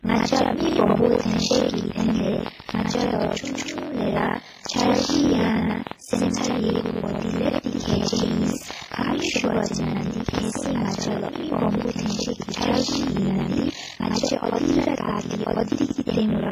ནག་ཆ་མེ་བང་པོ་ཐངས་ས་གི་ཐན་ལེ། ནག་ཆ་ལོ་ཆུང་ཆུང་ལེ་ར། ཆར་ཟེ་ཡང་ན་སེམས་ཆར་ཧེ་གོ་པོ་དེ། ལབ་ལྟེ་ཁེཆེ་ཨིན་ཁ་མི་ཨཽ་བ་ཆེ་ན་དི། ཁ་སི་ནག་ཆ་ལོ་མེ་བང་པོ་ཐངས་ས་གི། ཆར་ཟེ་ཧེ་ན་དེ་ནག་ཆ་ཨོ་དེ་ར་ཐག་དེ་གི།